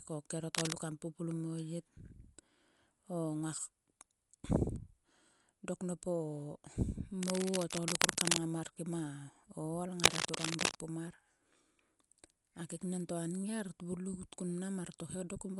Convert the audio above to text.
Kero tgoluk kam poplum o yit. O nguak. dok nop o mou o tgoluk ruk kam ngam mar kim a o ool ngara turang dok pum mar. A keknen to a nngiar tvulout kun mnam mar tokhe dok kum